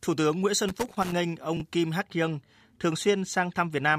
Thủ tướng Nguyễn Xuân Phúc hoan nghênh ông Kim Hắc Young thường xuyên sang thăm Việt Nam.